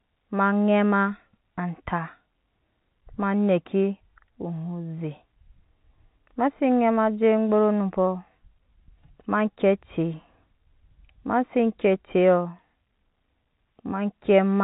ma ŋema anta ma neki onyi oze mase ŋɛma ajei gburunum pɔɔ ma kiɛ acei ma se kiɛ aceiyo ma kiɛ